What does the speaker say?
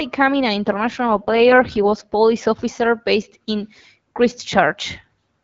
becoming an international player he was a police officer based in Christchurch.